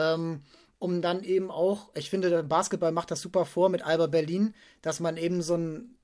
Ähm, um dann eben auch, ich finde, der Basketball macht das super vor mit Alba Berlin, dass man eben so einen,